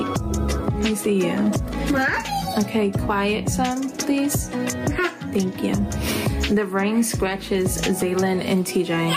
I see you. Mommy. Okay, quiet son, please. Thank you. The rain scratches Zaylin and TJ. Yeah,